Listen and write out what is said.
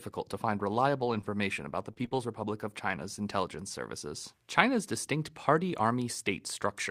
difficult to find reliable information about the People's Republic of China's intelligence services. China's distinct party army state structure